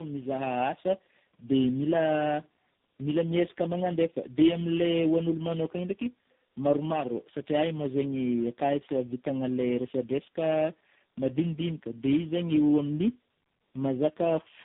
mizaha asa; dia mila, mila mihezaka manandefa deamin'ny le ho an'ilay olo manokana ndraiky maromaro ,satria iaho mo zagny ahavitana le resadresaka madinidinika, de io zagny eo amin'ny mazaka